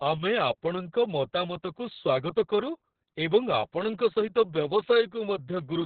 ଆମେ ଆପଣଙ୍କ ମତାମତକୁ ସ୍ଵାଗତ କରୁ ଏବଂ ଆପଣଙ୍କ ସହିତ ବ୍ୟବସାୟକୁ ମଧ୍ୟ